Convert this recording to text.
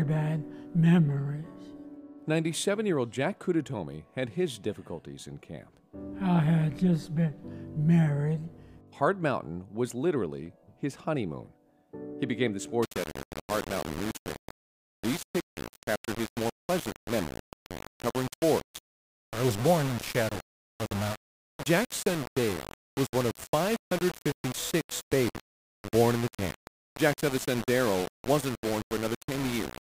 bad memories. 97 year old Jack Kunitomi had his difficulties in camp. I had just been married. Heart Mountain was literally his honeymoon. He became the sports editor for the Heart Mountain newspaper. These pictures capture his more pleasant memories of camp, covering sports. I was born in the shadow of the mountain. Jack's son Dale was one of 556 babies born in the camp. Jack's other son, Daryl, wasn't born for another 10 years,